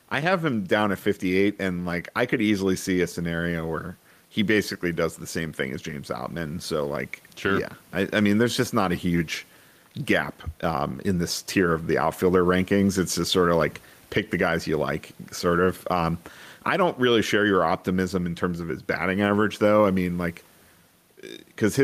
I have him down at 58, and like I could easily see a scenario where he basically does the same thing as James Outman. So like, sure, yeah. I, I mean, there's just not a huge gap um, in this tier of the outfielder rankings. It's just sort of like pick the guys you like, sort of. Um, I don't really share your optimism in terms of his batting average, though. I mean, like, because his